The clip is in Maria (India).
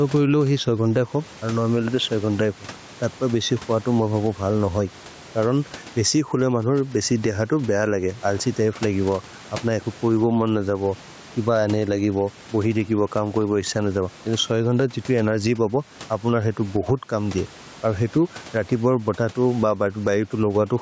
जेने देवा। इतने सोय गन्दाजित अनार्जी बपयवा आपनारंखेतँ बहुत काम दिया और हेटु राति बर बाठातो बाबा न बायू तु लगातो